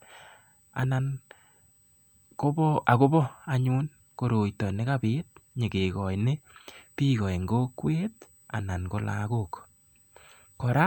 anan kobo anyun koroito anyun nekabit nyo kikoin biik en kowekt anan ko lagok,